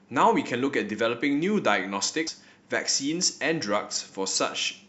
now we can look at developing new diagnostics vaccines and drugs for such